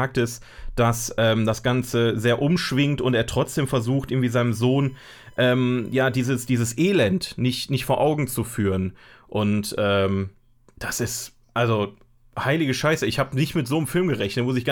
sagtest, dass ähm, das Ganze sehr umschwingt und er trotzdem versucht, irgendwie seinem Sohn ähm, ja dieses, dieses Elend nicht, nicht vor Augen zu führen. Und ähm, das ist, also, heilige Scheiße, ich habe nicht mit so einem Film gerechnet, muss ich